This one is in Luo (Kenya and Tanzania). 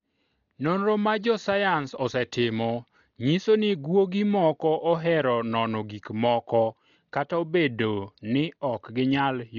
Nonro ma josayans osetimo nyiso ni guogi moko ohero nono gik moko kata obedo ni ok ginyal